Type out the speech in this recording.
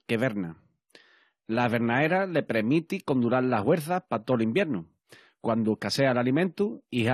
qu'everna. La evernaera le premiti condural las huerças pa tol iviernu, quandu escassea l'alimentu i